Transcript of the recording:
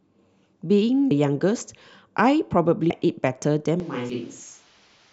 being youngest I probably had it better than my siblings